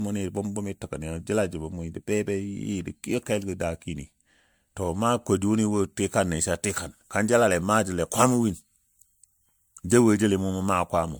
kaa fwalmo ni a bʊm bʊmi təgəni, jəla jəbɔ mʊi, jə be bajə yɨ jə kiyo kelgɔ dakini. To na kɔ jʊni wo tikanle sa tikan. Kan jəlale maa jəle kwamo win. Jou wo jəli mɔ mun maa kwamɔ,